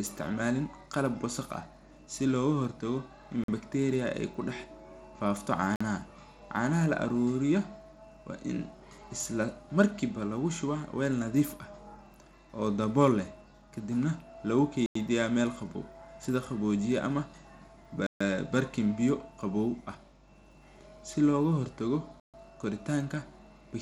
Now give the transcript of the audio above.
isticmalin qalab casri ah oo loga hortago in bacteria kudex fafto canaha, canaha la aruriya waa in isla markiwa lagu shuwa weel nadhiif ah si loga hortago koritanka